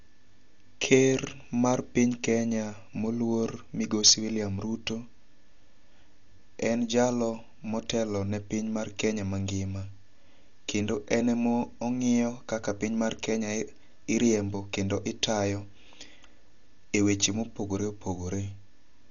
Ker mar piny Kenya moluor migosi William Ruto. En jalo motelo ne piny mar Kenya mangima. Kendo en e mong'iyo kaka piny mar Kenya iriembo kendo itayo e weche mopogore opogore.